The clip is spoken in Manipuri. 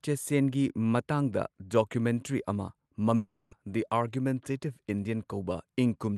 ꯁꯦꯟꯒꯤ ꯃꯇꯥꯡꯗ ꯗꯣꯀꯨꯃꯦꯟꯇꯔꯤ ꯑꯃ, ꯃꯃꯤꯡꯅꯗꯤ ꯗꯤ ꯑꯥꯔꯒꯨꯃꯦꯟꯇꯦꯇꯤꯚ ꯏꯟꯗꯤꯌꯟ ꯀꯧꯕ ꯏꯪ ꯀꯨꯝꯖꯥ